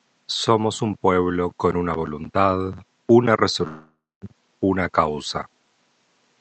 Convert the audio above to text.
Somos un pueblo con una voluntad, una resolución, una causa.